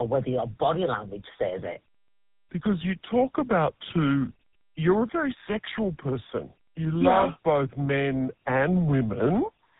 or whether your body language says it because you talk about too, you're a very sexual person. You love both men and women.